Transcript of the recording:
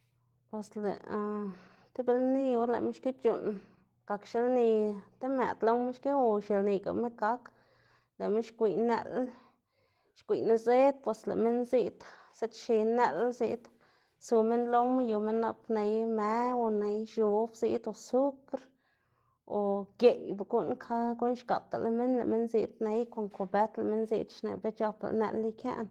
Pues lëꞌ tib lni or lëꞌma xki c̲h̲uꞌnn gak xilni i mëꞌd loma xki o xilnigama gak, lëꞌma xgwiꞌy nëꞌl xgwiꞌy nizëd, bos lëꞌ minn ziꞌd ziꞌdxi nëꞌl ziꞌdsu minnn loma, yu minn nap ney më o ney x̱ob ziꞌd o sukr o geꞌy bo guꞌn kad guꞌn xgaꞌta lo minn lëꞌ minn ziꞌd ney kon kobet lëꞌ minn ziꞌd xneꞌ, be c̲h̲aplá nëꞌl ikëꞌna,